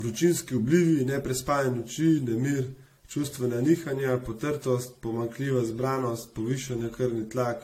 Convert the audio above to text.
Vročinski oblivi, neprespane noči, nemir, čustvena nihanja, potrtost, pomanjkljiva zbranost, povišana krvni tlak